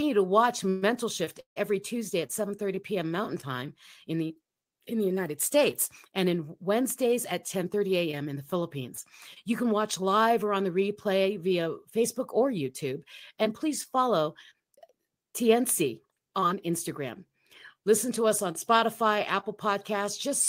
to watch Mental Shift every Tuesday at 7:30 p.m. Mountain Time in the in the United States and in Wednesdays at 10:30 a.m. in the Philippines. You can watch live or on the replay via Facebook or YouTube and please follow TNC on Instagram. Listen to us on Spotify, Apple Podcasts, just